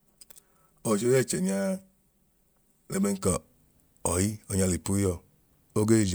ọwọicho yẹẹchẹ nyaa lẹbẹn kọọ ọyi ọnya l'ipu yọ ogee